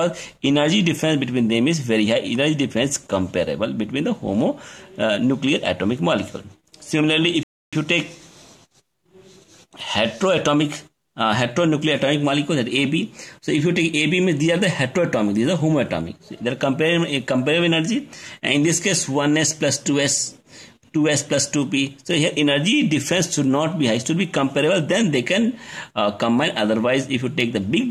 energy difference between them is very high. Energy difference comparable between the homo uh, nuclear atomic molecule. Similarly, if you take heteroatomic uh, heteronuclear atomic molecule that AB. So if you take AB means these are the heteroatomic, these are homoatomic. So they are comparable, uh, comparable energy and in this case 1s plus 2s 2s plus 2p. So here energy difference should not be high, should be comparable. Then they can uh, combine. Otherwise, if you take the big